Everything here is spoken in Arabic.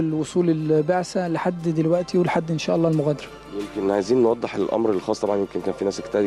وصول البعثه لحد دلوقتي ولحد ان شاء الله المغادره. يمكن عايزين نوضح الامر الخاص طبعا يمكن كان في ناس كتير